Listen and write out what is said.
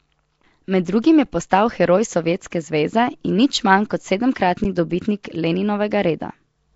Med drugim je postal heroj Sovjetske zveze in nič manj kot sedemkratni dobitnik Leninovega reda.